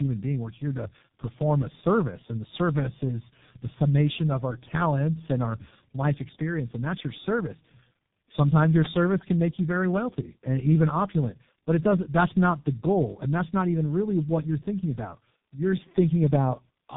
human being. We're here to perform a service, and the service is the summation of our talents and our life experience, and that's your service. Sometimes your service can make you very wealthy and even opulent, but it does that's not the goal and that's not even really what you're thinking about. You're thinking about